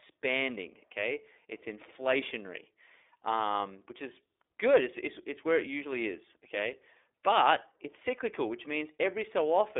expanding, okay? It's inflationary, um, which is good. It's, it's, it's where it usually is, okay? But it's cyclical, which means every so often